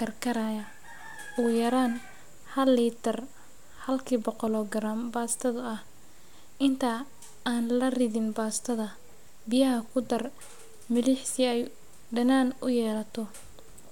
karkaraya, ugu yaraan hal litir halkii boqol oo garam baasto ah. Inta aan la ridin baastada, biyaha ku dar milix si ay dhadhan u yeelato